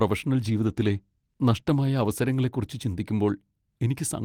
professional ജീവിതത്തിലെ നഷ്ടമായ അവസരങ്ങളെക്കുറിച്ച് ചിന്തിക്കുമ്പോൾ എനിക്ക്